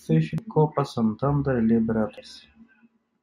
officially '"Copa Santander Libertadores'".